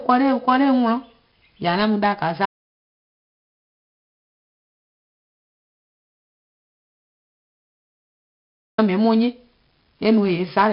:yee' :ka 'an mu :daa 'on, :yee'